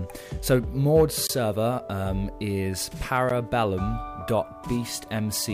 so Maud's server um, is parabellum.beastmc.com.